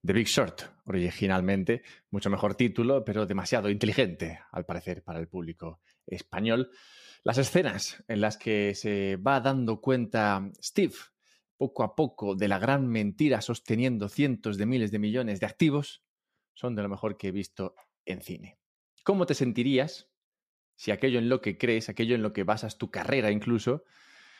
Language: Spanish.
de Big Short, originalmente, mucho mejor título, pero demasiado inteligente, al parecer, para el público español. Las escenas en las que se va dando cuenta Steve poco a poco de la gran mentira sosteniendo cientos de miles de millones de activos son de lo mejor que he visto en cine. ¿Cómo te sentirías si aquello en lo que crees, aquello en lo que basas tu carrera incluso,